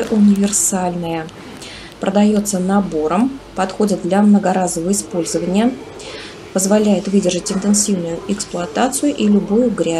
универсальная. Продается набором, подходит для многоразового использования. Позволяет выдержать интенсивную эксплуатацию и любую грязь.